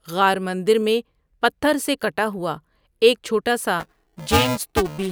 غار مندر میں پتھر سے کٹا ہوا ایک چھوٹا سا جین استوپ بھی